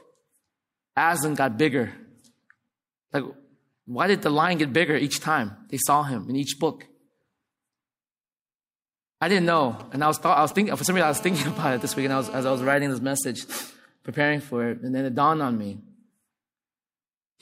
Aslan got bigger? Like, why did the lion get bigger each time they saw him in each book? I didn't know. And I was, thought, I was thinking, for some reason, I was thinking about it this week, and I was, as I was writing this message, preparing for it, and then it dawned on me. He